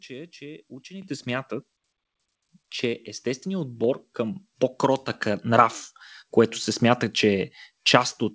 е, че учените смятат, че естественият отбор към по-кротъка нрав, което се смята, че е част